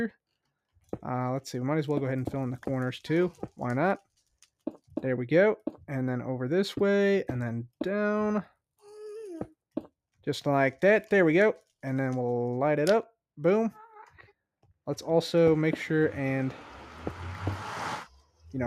Uh, let's see, we might as well go ahead and fill in the corners too. Why not? There we go. And then over this way, and then down. Just like that. There we go. And then we'll light it up. Boom. Let's also make sure and, you know,